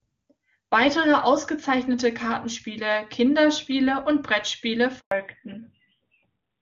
Weitere ausgezeichnete Kartenspiele, Kinderspiele und Brettspiele folgten.